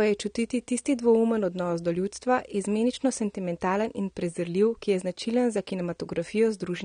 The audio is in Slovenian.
pa je čutiti tisti dvoumen odnos do ljudstva, izmenično sentimentalen in prezirljiv, ki je značilen za kinematografijo Združenih